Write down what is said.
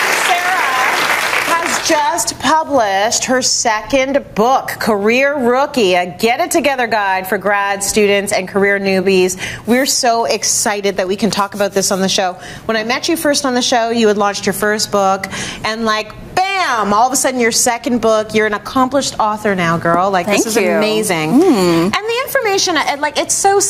just published her second book, Career Rookie, a get it together guide for grad students and career newbies. We're so excited that we can talk about this on the show. When I met you first on the show, you had launched your first book, and like bam, all of a sudden your second book, you're an accomplished author now, girl. Like Thank this is you. amazing. Mm. And the information, like it's so